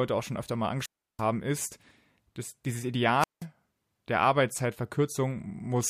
heute auch schon öfter mal haben, ist, dass dieses Ideal der Arbeitszeitverkürzung